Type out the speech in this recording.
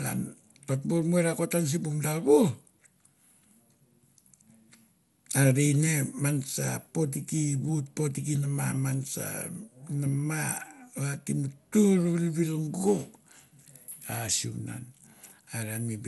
malan ot bor muer rakot an simbu madar vour, are ei ne man sa potiki vut potiki nama, man sa nama va te mutur vilvilgo a sivunan are an mi